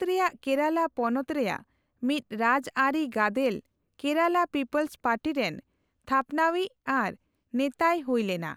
ᱨᱮᱭᱟᱜ ᱠᱮᱨᱟᱞᱟ ᱯᱚᱱᱚᱛ ᱨᱮᱭᱟᱜ ᱢᱤᱫ ᱨᱟᱡᱽ ᱟᱹᱨᱤ ᱜᱟᱫᱮᱞ ᱠᱮᱨᱟᱞᱟ ᱯᱤᱯᱚᱞᱥ ᱯᱟᱨᱴᱤ ᱨᱮᱱ ᱛᱷᱟᱯᱱᱟᱣᱤᱡ ᱟᱨ ᱱᱮᱛᱟᱭ ᱦᱩᱭ ᱞᱮᱱᱟ ᱾